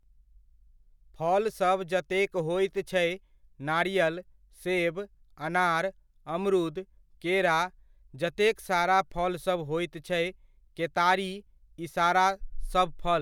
फलसभ जतेक होइत छै नारियल, सेब, अनार, अमरूद, केरा जतेक सारा फलसभ होइत छै केतारी, ई सारा सभफल।